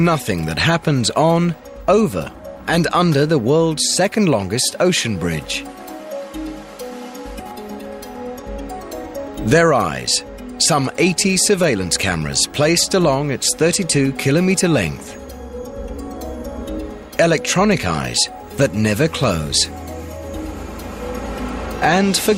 nothing that happens on, over, and under the world's second longest ocean bridge. Their eyes, some 80 surveillance cameras placed along its 32 kilometer length. Electronic eyes that never close. And for